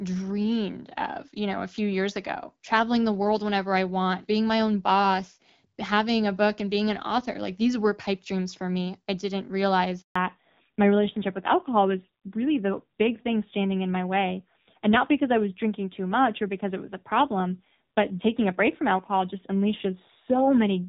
dreamed of, you know, a few years ago. Traveling the world whenever I want, being my own boss, having a book and being an author. Like these were pipe dreams for me. I didn't realize that my relationship with alcohol was really the big thing standing in my way. And not because I was drinking too much or because it was a problem, but taking a break from alcohol just unleashes so many